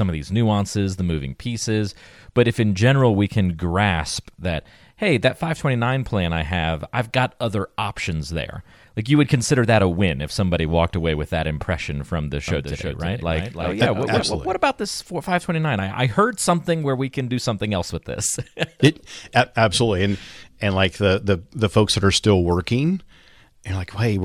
of these nuances, the moving pieces. But if in general we can grasp that, hey, that 529 plan I have, I've got other options there. Like you would consider that a win if somebody walked away with that impression from the show today, right? Like, oh yeah, what, what, what, about this 529? I, I heard something where we can do something else with this. it absolutely, and and like the the the folks that are still working, and like, hey,